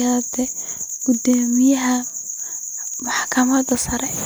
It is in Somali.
yeelatay guddoomiyaha maxkamadda sare.